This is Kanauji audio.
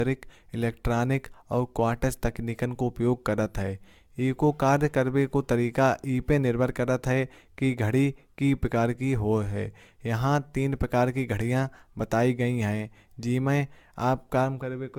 इलेक्ट्रॉनिक और क्वार्टार तकनीक का उपयोग करत है। इसा का तरीका ई पर निर्भर करत है कि घड़ी की प्रकार की हो है। यहाँ तीन प्रकार की घड़ियाँ बताई गई हैं जी। मैं आप काम करावे को